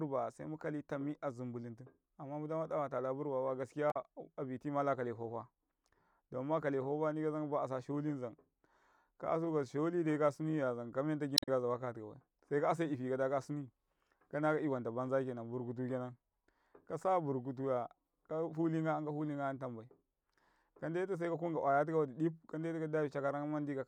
burbaya semukali tami azum bulumtum amma muɗa maɗafa tala burba baya malakale faufa damma kale fambaya nika ba'asa sholi zan ka'asuka sholi daka sunuiya, zan kamenti gimaɗaka sunui kana ka'yawanta ƃami kenan bur kutu kenan, kasa burkutuya kafali ngayam ka fulil ngayam tamƃai, kande tu se kakunka oya tika ɗifka ndetu kaɗafica karam mandi ka